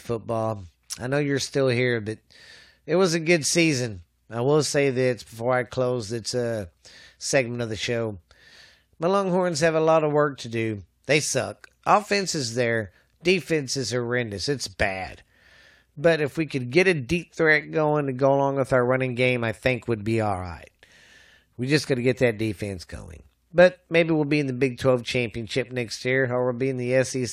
football. I know you're still here, but it was a good season. I will say this before I close this uh, segment of the show. My Longhorns have a lot of work to do. They suck. Offense is there, defense is horrendous. It's bad. But if we could get a deep threat going to go along with our running game, I think would be all right. We just got to get that defense going. But maybe we'll be in the Big 12 championship next year, or we'll be in the SEC